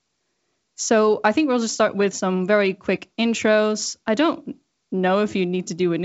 So I think we'll just start with some very quick intros. I don't know if you need to do an